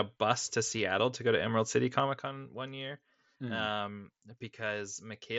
a bus to Seattle to go to Emerald City Comic Con one year mm-hmm. um, because Michaela